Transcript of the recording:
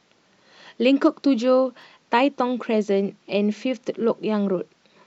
Lengkok Tujoh Tai Thong Crescent and Fifth Lok Yang Road